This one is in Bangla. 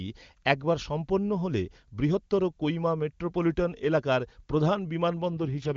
একবার সম্পন্ন হলে বৃহত্তর কোহিমা মেট্রোপলিটন এলাকার প্রধান বিমানবন্দর হিসেবে